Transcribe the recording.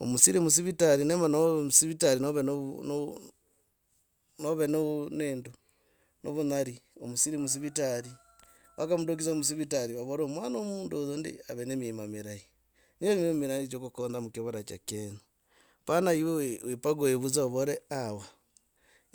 omusire musivitali nov no nave ndndu nevunyali omusire musivitali wakamdukiza musivitali ovole mwana wa omundu vya dza ndi av ne ne mima mirahi. Ne mima mirahi cha kukonya kivara cha kenya pana iwe wipague vudza avare awa